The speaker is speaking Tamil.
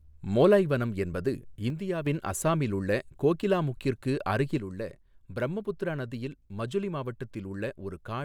மோலாய் வனம் என்பது இந்தியாவின் அசாமில் உள்ள கோகிலாமுக்கிற்கு அருகிலுள்ள பிரம்மபுத்திரா நதியில் மஜுலி மாவட்டத்தில் உள்ள ஒரு காடு